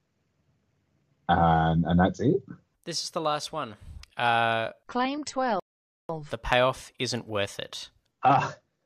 and and that's it. This is the last one. Uh, Claim twelve. The payoff isn't worth it. Ah,